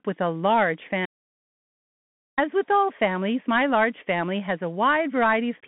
with a large family. As with all families, my large family has a wide variety of